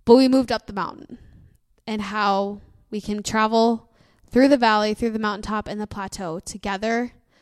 but we moved up the mountain and how we can travel through the valley, through the mountaintop, and the plateau together